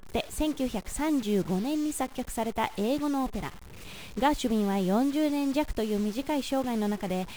て1935年に作曲された英語のオペラ。ガーシュウィンは40年弱という短い生涯の中で